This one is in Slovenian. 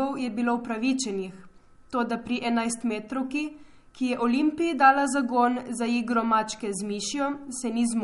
je bilo upravičenih, toda pri enajstmetrovki, ki je Olimpiji dala zagon za igro mačke z mišjo, se ni